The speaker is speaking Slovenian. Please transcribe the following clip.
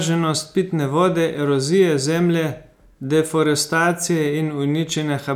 onesnaženost pitne vode, erozija zemlje, deforestacija in uničenje